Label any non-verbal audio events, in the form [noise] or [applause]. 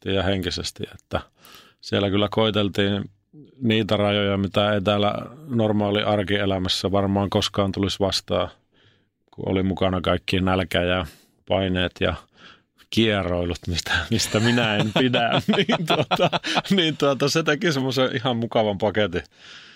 ja henkisesti, että siellä kyllä koiteltiin niitä rajoja, mitä ei täällä normaali arkielämässä varmaan koskaan tulisi vastaan, kun oli mukana kaikki nälkä ja paineet ja kierroilut, mistä, mistä minä en pidä, [laughs] niin, tuota, niin tuota, se teki semmoisen ihan mukavan paketin.